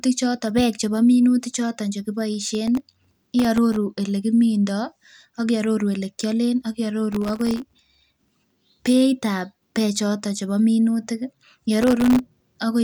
bek chebo minutik choton chekiboisien ih iororu elekimindoo ak iororu elekiolen ak iororu akoi beitab bek choton chebo minutik ih arorun akoi